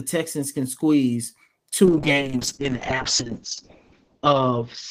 Texans can squeeze two games in the absence of